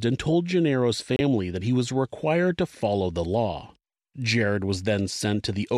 and told Generro's family that he was required to follow the law. Jerrod was then sent to the